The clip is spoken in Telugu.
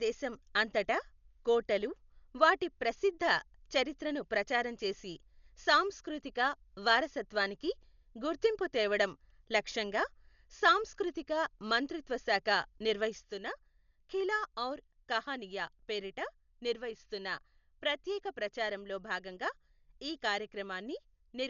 అంతటా కోటలు, వాటి ప్రసిద్ధ చరిత్రను ప్రచారం చేసి సాంస్కృతిక వారసత్వానికి గుర్తింపు తేవడం లక్ష్యంగా సాంస్కృతిక మంత్రిత్వ శాఖ నిర్వహిస్తున్న ఖిలా ఔర్ కహనియా పేరిట నిర్వహిస్తున్న ప్రత్యేక ప్రచారంలో భాగంగా ఈ కార్యక్రమాన్ని